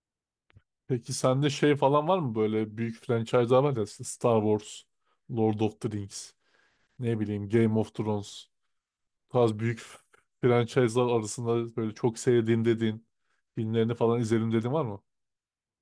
Peki sende şey falan var mı böyle büyük franchise'lar var ya işte Star Wars, Lord of the Rings, ne bileyim Game of Thrones. Bu tarz büyük franchise'lar arasında böyle çok sevdiğim dediğin filmlerini falan izledim dediğin var mı?